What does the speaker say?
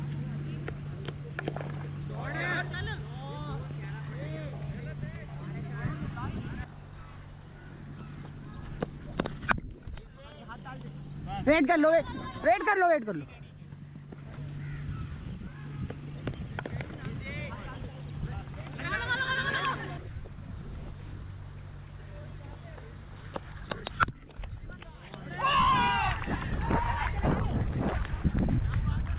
wait कर लो wait कर लो wait कर लो